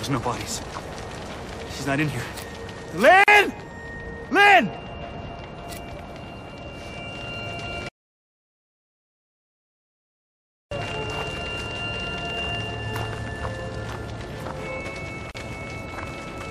there's no bodies. She's not in here. Lynn!